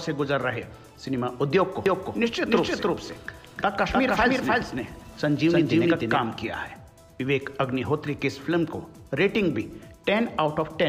से गुजर रहे सिनेमा उद्योग को निश्चित रूप से द कश्मीर फाइल्स ने संजीवनी देने का काम किया है विवेक अग्निहोत्री की इस फिल्म को रेटिंग भी 10 आउट ऑफ 10